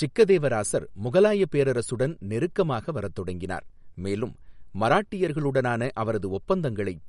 சிக்கதேவராசர் முகலாயப் பேரரசுடன் நெருக்கமாக வரத் தொடங்கினார், மேலும் மராட்டியர்களுடனான அவரது ஒப்பந்தங்களைப்